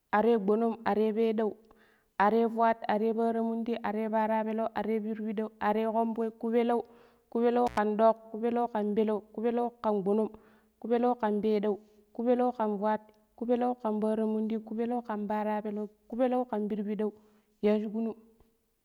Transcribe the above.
are gbonong are pedau are fwat, are paranmundi are parrapeleu are pirpiɗau are konvoi ƙupeleu. Kuepeleu ƙn ɗoƙ, ƙupeleu ƙn peleu ƙu peleu ƙan gbonong, ƙu peleu ƙan peɗau, ku peleu ƙn fwat ƙupeleu ƙn parran mundi ƙupeleu ƙan parra peleu, ƙu peleu ƙan pirpiɗau yashiƙu nung.